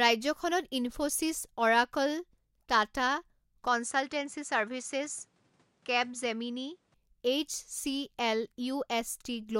ৰাজ্যখনত Infosys, Oracle, Tata consultancy services, Capgemini, HCL., UST.